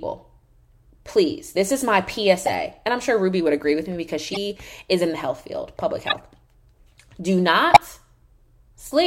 people, please. This is my PSA, and I'm sure Ruby would agree with me because she is in the health field, public health. Do not sleep